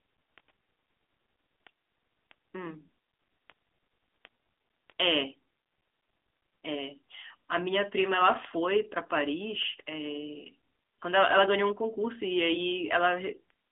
Hum. É. É, a minha prima ela foi para Paris é, quando ela, ela ganhou um concurso e aí ela re-